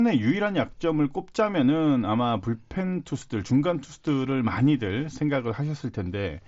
유일한 약점을 꼽자면은 아마 불펜 투수들, 중간 투수들을 많이들 생각을 하셨을 텐데